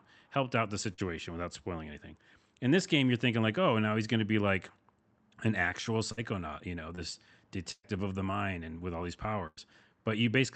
helped out the situation without spoiling anything. In this game, you're thinking like, oh, now he's going to be like an actual psychonaut, you know, this detective of the mind and with all these powers. But you basically